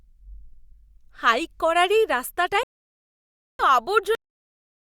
hike করার এই রাস্তাটায় আবর্জনা